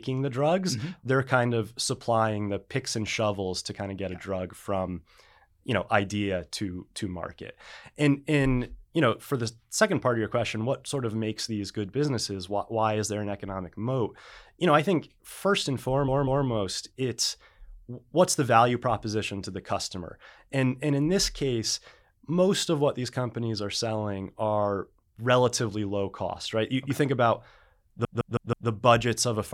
making the drugs. Mm-hmm. They're kind of supplying the picks and shovels to kind of get yeah. a drug from you know idea to to market. And in you know for the second part of your question, what sort of makes these good businesses? Why, why is there an economic moat? You know, I think first and foremost, it's what's the value proposition to the customer, and and in this case. Most of what these companies are selling are relatively low cost, right? You, okay. you think about the budgets of a